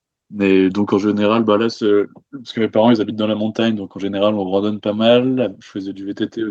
Mais donc, en général, bah là, c'est- parce que mes parents, ils habitent dans la montagne, donc en général, on randonne pas mal. Je faisais du VTT